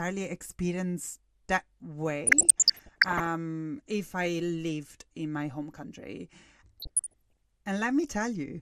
experienced that way um, if I lived in my home country. And let me tell you,